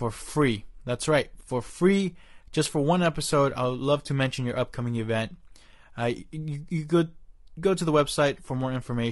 for free. That's right, for free, just for one episode. I would love to mention your upcoming event. Uh, you, you go, go to the website for more information.